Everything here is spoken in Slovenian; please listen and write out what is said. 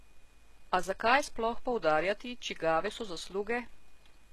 A zakaj sploh poudarjati, čigave so zasluge?